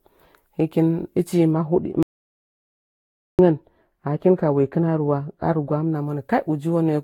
hɨkin hɨchi ngəu ahɨkin ka woikɨn a rɨgwa hɨmna monə kai uji wonɗɗ